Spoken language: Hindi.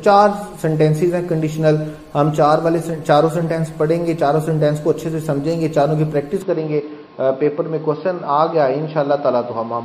चार सेंटेंसेस हैं कंडीशनल हम चार वाले चारों सेंटेंस पढ़ेंगे चारों सेंटेंस को अच्छे से समझेंगे चारों की प्रैक्टिस करेंगे पेपर में क्वेश्चन आ गया इनशाला तला तो हम